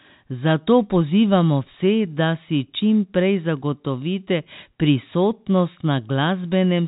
Zato pozivamo vse, da si čim prej zagotovite prisotnost na glasbenem